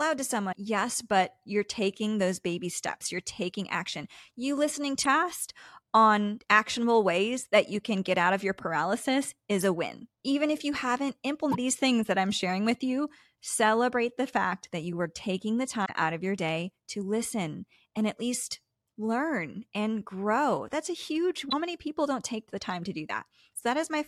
loud to someone. Yes, but you're taking those baby steps. You're taking action. You listening to podcast on actionable ways that you can get out of your paralysis is a win. Even if you haven't implemented these things that I'm sharing with you, celebrate the fact that you were taking the time out of your day to listen and at least learn and grow. That's a huge many people don't take the time to do that. So that is my